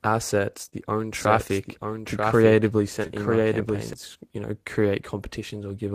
assets, the own traffic to creatively send email campaigns, you know, create competitions or